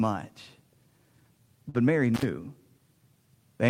much. But Mary knew. The